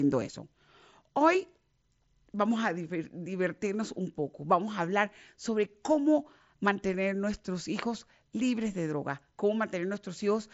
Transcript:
haciendo eso. Hoy vamos a divertirnos un poco, vamos a hablar sobre cómo mantener nuestros hijos libres de droga. cómo mantener nuestros hijos